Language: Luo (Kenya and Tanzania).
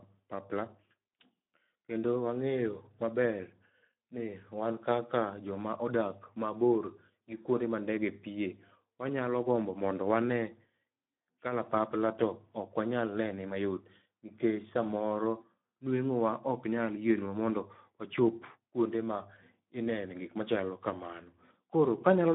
pla kendo wang'eyo maber ni wan kaka jomodak maboro gi kuonde ma ndege piye wanyalo gombo mondo wane kalapapla to ok wanya nene mayot nikech samoro nwengo wa ok nyal yienwa wachop kuonde minene gik machalo kamano. Koro kanyalo